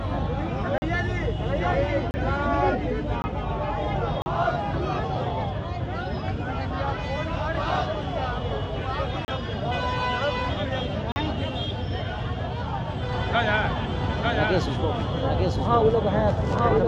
राकेश उसको हाँ वो लोग हैं आप टेंशन